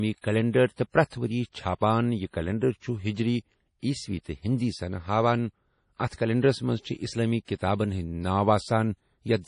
calendar تہٕ پرتھ وریہ چھاپان یہِ کلینڈر چھ ہجری، عیسوی تہٕ ہندی سنہ ہاوان اَتھ کلینڈرس مَنٛز چھ اسلامی کتابن ہٰندیْ ناو آسان یتھ